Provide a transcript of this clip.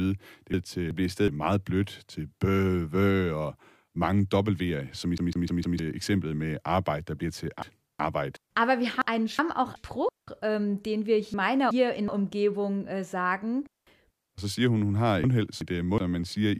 Det bliver i stedet til meget blødt, til bø, vø og mange W'er, som i øh, eksemplet med arbejde, der bliver til arbejde. Aber wir haben auch einen Spruch, ähm, den wir hier in meiner Umgebung äh, sagen. Og så siger hun, hun har et øh, som man siger